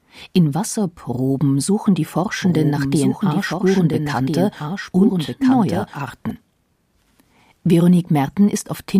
In Wasserproben suchen die Forschenden nach DNA-Spuren bekannter und neuer Arten. Veronique Merten ist auf